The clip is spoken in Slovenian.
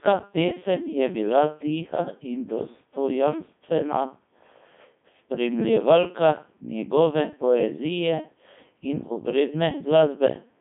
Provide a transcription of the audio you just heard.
pesem je bila tiha in dostojanstvena spremljevalka njegove poezije in obredne glasbe.